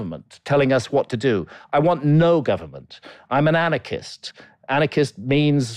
government telling us what to do. I want no government. I'm an anarchist. Anarchist means